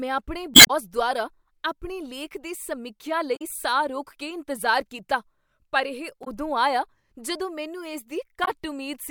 ਮੈਂ ਆਪਣੇ ਬੌਸ ਦੁਆਰਾ ਆਪਣੇ ਲੇਖ ਦੀ ਸਮੀਖਿਆ ਲਈ ਸਾਹ ਰੋਕ ਕੇ ਇੰਤਜ਼ਾਰ ਕੀਤਾ, ਪਰ ਇਹ ਉਦੋਂ ਆਇਆ ਜਦੋਂ ਮੈਨੂੰ ਇਸ ਦੀ ਘੱਟ ਉਮੀਦ